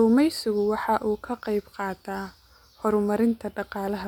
Kalluumaysigu waxa uu ka qayb qaataa horumarinta dhaqaalaha